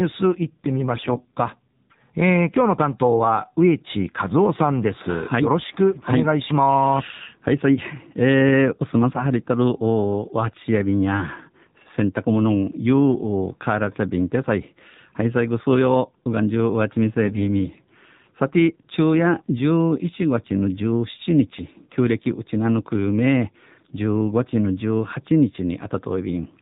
ュース行ってみましょうか、えー、今日の担当は植地和夫さんです、はい、よろしくお願いしますはい、はい、えー、おすまさはりたるおわちやびんや洗濯物ゆうおかわらちゃびんてさいはいさい数曜うようがんじゅうわちみせびみさて昼夜11月の17日旧暦うちなぬくゆめ15日の18日にあたといびん